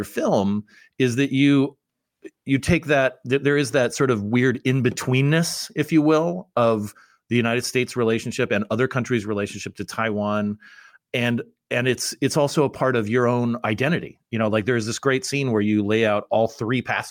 film is that you you take that there is that sort of weird in betweenness, if you will, of the United States relationship and other countries' relationship to Taiwan. And and it's it's also a part of your own identity. You know, like there's this great scene where you lay out all three passports